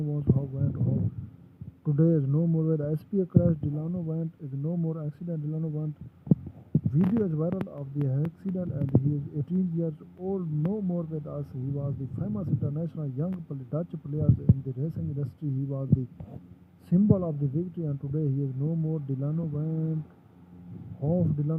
Van Hof Van Hof today is no more with SPA crash. Delano Van is no more accident. Delano Van video is viral of the accident and he is 18 years old, no more with us. He was the famous international young Dutch player in the racing industry. He was the symbol of the victory and today he is no more. Dilano van't Hoff. Dilano